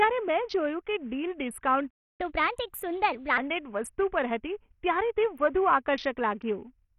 જ્યારે મેં જોયું કે ડીલ ડિસ્કાઉન્ટ ઉપરાંત એક સુંદર, બ્રાન્ડેડ વસ્તુ પર હતી ત્યારે તે વધુ આકર્ષક લાગ્યું.